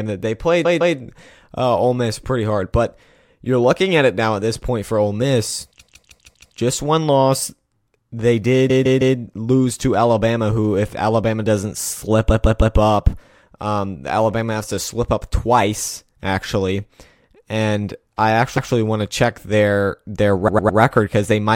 That they played uh, Ole Miss pretty hard, but you're looking at it now at this point for Ole Miss. Just one loss. They did lose to Alabama, who if Alabama doesn't slip up, um, Alabama has to slip up twice actually, and I actually want to check their their record because they might